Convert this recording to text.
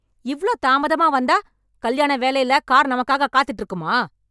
இவ்ளோ தாமதமா வந்தா, கல்யாண வேலையில கார் நமக்காக காத்துட்டு இருக்குமா..